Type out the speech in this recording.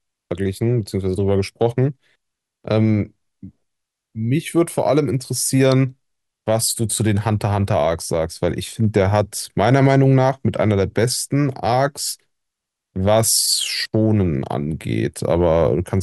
verglichen, beziehungsweise drüber gesprochen. Ähm, mich würde vor allem interessieren, was du zu den Hunter x Hunter Arcs sagst, weil ich finde, der hat meiner Meinung nach mit einer der besten Arcs, was Schonen angeht. Aber du kannst